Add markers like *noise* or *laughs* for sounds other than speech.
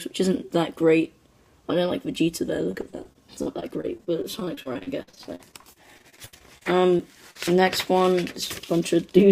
which isn't that great. I don't like Vegeta there, look at that. It's not that great, but Sonic's right, I guess. So. Um, next one is a bunch of *laughs*